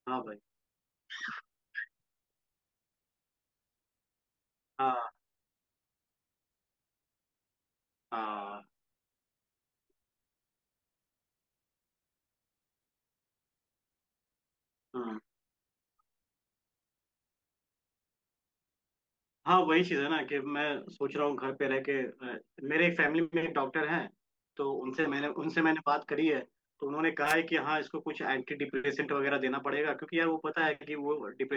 हाँ भाई हाँ हाँ हाँ हाँ, वही चीज़ है ना कि मैं सोच रहा हूँ घर पे रह के अ, मेरे एक फैमिली में एक डॉक्टर हैं तो उनसे मैंने उनसे मैंने बात करी है तो उन्होंने कहा है कि हाँ इसको कुछ एंटी डिप्रेसेंट वगैरह देना पड़ेगा क्योंकि यार वो पता है कि वो डिप्रेशन